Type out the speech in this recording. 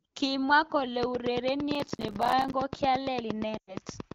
Kimwaa kole urenindet nebo aeng kokialei inendet.